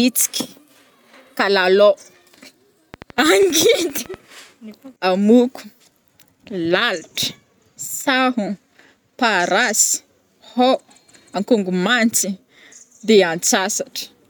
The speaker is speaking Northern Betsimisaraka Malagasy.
vitsiky, kalalô, angidy, a moko, lalitry, sahogno, parasy, haô, ankongomantsigny, de antsasatra.